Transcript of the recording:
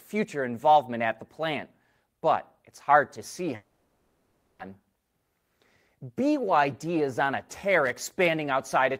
future involvement at the plant, but it's hard to see on. BYD is on a tear expanding outside of